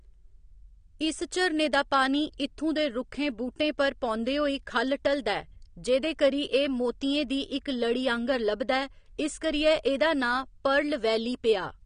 इस झरने दा पानी इत्थूं दे रुक्खें बूह्‌‌टे पर पौंदे होई ख'ल्ल ढलदा ऐ, जेह्‌‌‌दे करी एह्‌‌ मोतियें दी इक लड़ी आंह्‌गर लभदा ऐ, इस करियै एह्‌‌‌दा नांऽ पर्ल वैली पेआ।